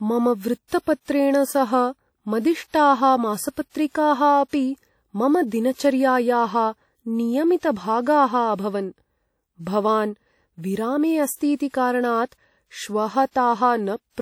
मम वृत्तपत्रेण सह मदिष्टाः मासपत्रिकाः अपि मम दिनचर्यायाः नियमितभागाः अभवन्। भवान् विरामे अस्ति इति कारणात् श्वः ताः न